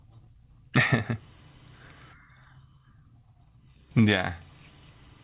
ya,